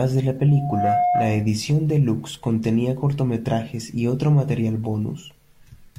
de la película, la edición deluxe contenía cortometrajes y otro material bonus.